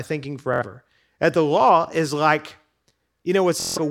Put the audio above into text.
thinking forever. That the law is like, you know, it's a